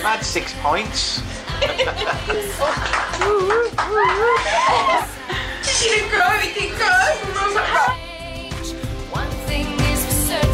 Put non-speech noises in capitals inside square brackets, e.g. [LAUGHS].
had six points. [LAUGHS]